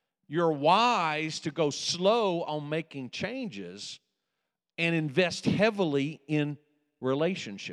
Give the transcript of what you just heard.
you're wise to go slow on making changes and invest heavily in relationships.